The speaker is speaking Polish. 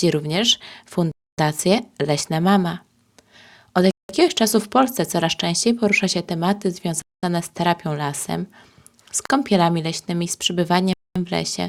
również Fundację Leśna Mama. Od jakiegoś czasu w Polsce coraz częściej porusza się tematy związane z terapią lasem, z kąpielami leśnymi, z przybywaniem w lesie,